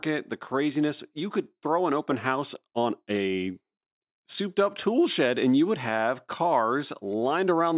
the craziness. You could throw an open house on a souped up tool shed and you would have cars lined around